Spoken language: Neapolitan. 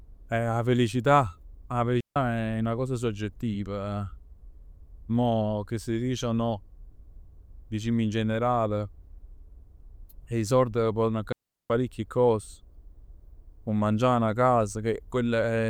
Eh 'a felicità. 'A felicità è 'na cosa soggettiv, mo che si dice o no dicimm in general 'e sord ponn accattà parecchie cos, 'o mangià, 'na casa, che quella è